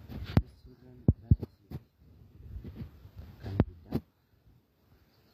ore inkera naata naa kemodook ,ming'antak